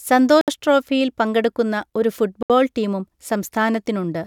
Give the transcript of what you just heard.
സന്തോഷ് ട്രോഫിയിൽ പങ്കെടുക്കുന്ന ഒരു ഫുട്ബോൾ ടീമും സംസ്ഥാനത്തിനുണ്ട്.